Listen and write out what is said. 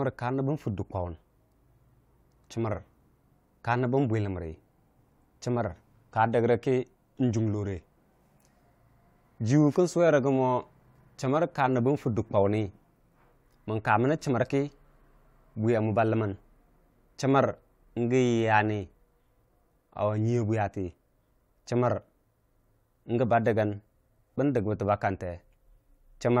ka nəbən fəddə kwawum chəmər ka nəbən bwələmrə chəmər ka dəggə kə n'junglore, jiwun swerəgə mo chəmər ka nəbən fəddə kwawun mənə chəmər kə buuya mu ba ləmən chəmər gə yəyya ni a nyiya bwiyate, chəmər gədda dəgən bən dəg bətəba kante